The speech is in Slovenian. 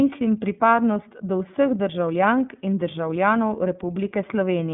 mislim pripadnost do vseh državljank in državljanov Republike Slovenije.